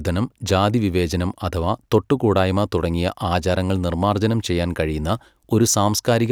ജാതി വിവേചനം അഥവാ തൊട്ടുകൂടായ്മ തുടങ്ങിയ ആചാരങ്ങൾ നിർമാർജ്ജനം ചെയ്യാൻ കഴിയുന്ന ഒരു സാംസ്കാരിക